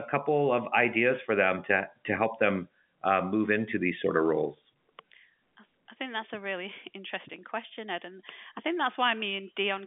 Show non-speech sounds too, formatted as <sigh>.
couple of ideas for them to to help them uh, move into these sort of roles? I think that's a really <laughs> interesting question, Ed, and I think that's why me and Dione